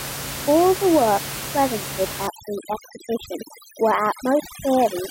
All the works presented at the exhibition were at most series